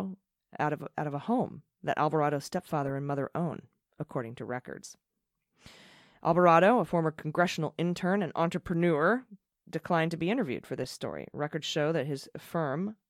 out of, out of a home that Alvarado's stepfather and mother own, according to records. Alvarado, a former congressional intern and entrepreneur, declined to be interviewed for this story. Records show that his firm,